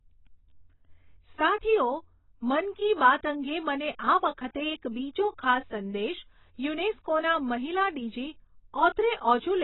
સાથીઓ, મન કી બાત અંગે મને આ વખતે એક બીજો ખાસ સંદેશ યુનેસ્કોના મહિલા ડીજી ઔદ્રે ઑજુલેનો